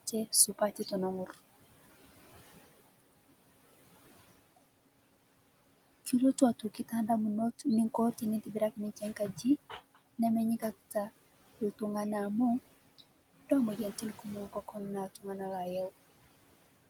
lenchee supati tono ng'orr. Kiretuu aitokii te ndamunot niinko tinintibiraki ninchee nkaaji nimenyikakita ltung'ana amu iidua moyianitin kumook enkokoon naa ltung'ana laayau.